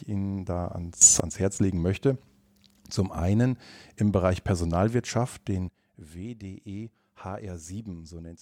Ihnen da ans, ans Herz legen möchte. Zum einen im Bereich Personalwirtschaft, den WDE HR7, so nennt